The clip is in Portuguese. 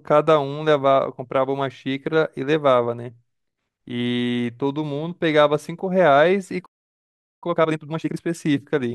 cada um levava, comprava uma xícara e levava, né? E todo mundo pegava cinco reais e colocava dentro de uma xícara específica ali.